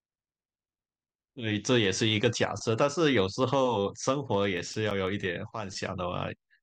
所以这也是一个假设，但是有时候生活也是要有一点幻想的嘛，